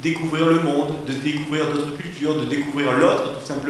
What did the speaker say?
découvrir le monde, de découvrir d'autres cultures, de découvrir l'autre, tout simplement